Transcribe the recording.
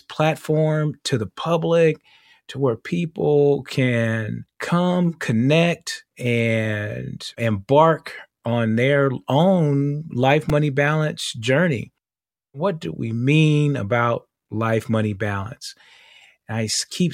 platform to the public to where people can come, connect, and embark on their own life money balance journey. What do we mean about life money balance? I keep